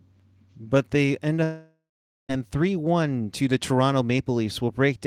but they end up end 3 1 to the Toronto Maple Leafs. We'll break